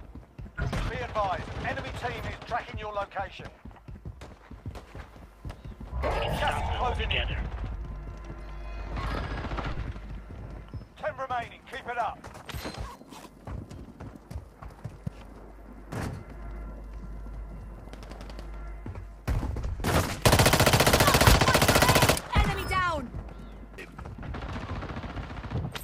Be advised, enemy team is tracking your location. Gas closing in. Ten remaining, keep it up.